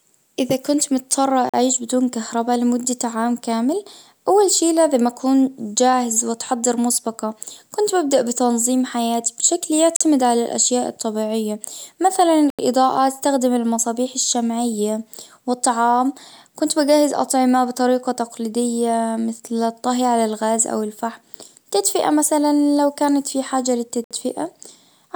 إذا كنت مضطرة أعيش بدون كهربا لمدة عام كامل اول شي لازم أكون جاهز وأتحضر مسبقًا كنت ببدأ بتنظيم حياتي بشكل يعتمد على الاشياء الطبيعية مثلا الاضاءة استخدم المصابيح الشمعية والطعام كنت بجهز اطعمة بطريقة تقليدية مثل الطهي على الغاز او الفحم تدفئة مثلا لو كانت في حاجة للتدقيقة